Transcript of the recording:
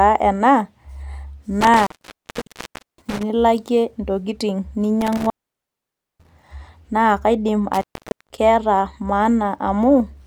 taa ena, nilakie intokiting' ninyang'ua Na kaidim keeta maana amu,